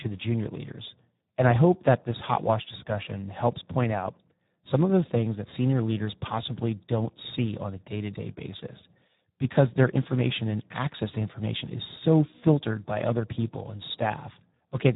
to the junior leaders. And I hope that this hot wash discussion helps point out some of the things that senior leaders possibly don't see on a day to day basis because their information and access to information is so filtered by other people and staff. Okay, at